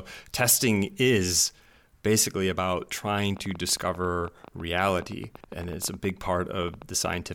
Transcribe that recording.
testing is basically about trying to discover reality. And it's a big part of the scientific